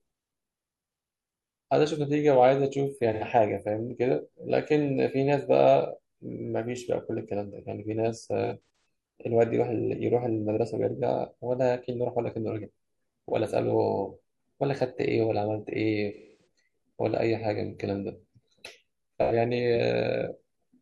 عايز اشوف نتيجة وعايز اشوف يعني حاجة فاهمني كده لكن في ناس بقى مفيش بقى كل الكلام ده يعني في ناس آه، الواد يروح ال- يروح المدرسة ويرجع ولا كأنه راح ولا كأنه رجع ولا اسأله ولا خدت ايه ولا عملت ايه ولا اي حاجة من الكلام ده فيعني آه،